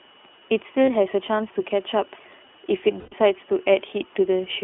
it still has a chance to catch up if it decides to add heat to the